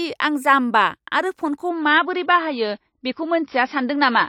आं जाम्बा आरो फ'नखौ माबोरै बाहायो बेखौ मोन्थिया सान्दों नामा?